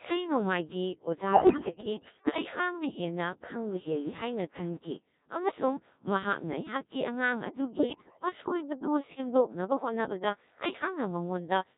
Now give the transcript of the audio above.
ꯏꯁꯩ ꯅꯣꯡꯃꯥꯏꯒꯤ ꯑꯣꯖꯥ ꯑꯗꯨꯗꯒꯤ ꯑꯩꯍꯥꯛꯅ ꯍꯦꯟꯅ ꯈꯪꯕ ꯍꯦꯜꯂꯤ ꯍꯥꯏꯅ ꯈꯟꯈꯤ ꯑꯃꯁꯨꯡ ꯃꯍꯥꯛꯅ ꯑꯩꯍꯥꯛꯀꯤ ꯑꯉꯥꯡ ꯑꯗꯨꯒꯤ ꯑꯁꯣꯏꯕꯗꯨ ꯁꯦꯝꯗꯣꯛꯅꯕ ꯍꯣꯠꯅꯕꯗ ꯑꯩꯍꯥꯛꯅ ꯃꯉꯣꯟꯗ